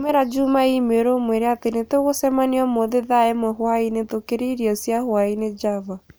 Tũmĩra Juma i-mīrū ũmwĩre atĩ nĩtũgũcemania ũmũthĩ thaa ĩmwe hwaĩinĩ tũkĩrĩa irio cia hwaĩinĩ java